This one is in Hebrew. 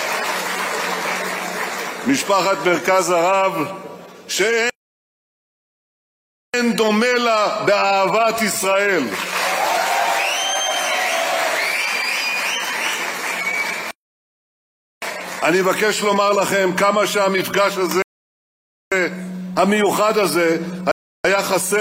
משפחת מרכז הרב, שאין דומה לה באהבת ישראל. אני מבקש לומר לכם כמה שהמפגש הזה, המיוחד הזה, היה חסר